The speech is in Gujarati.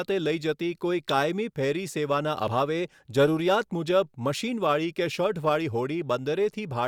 લઈ જતી કોઈ કાયમી ફેરી સેવાના અભાવે જરૂરીયાત મુજબ મશીનવાળી કે શઢવાળી હોડી બંદરેથી